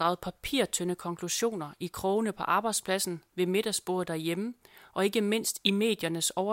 draget papirtynde konklusioner i krogene på arbejdspladsen, ved middagsbordet derhjemme, og ikke mindst i mediernes